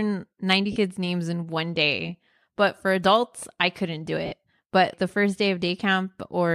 learn 90 kids' names in one day, but for adults, I couldn't do it. But the first day of day camp